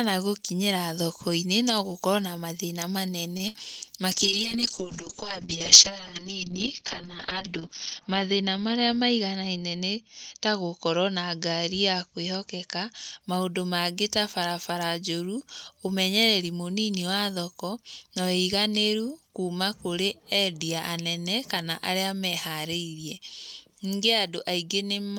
kana gũkinyĩra thoko-inĩ no gũkorwo na mathĩna manene, makĩrĩa nĩ kũndũ kwa biacara nini kana andũ. Mathĩna marĩa maiganaine nĩ ta gũkorwo na ngari ya kwĩhokeka, maũndũ mangĩ ta barabara njũru, ũmenyereri mũnini wa thoko, na ũiganĩru kuma kũrĩ endia anene, kana arĩa meharĩirie. Ningĩ andũ aingĩ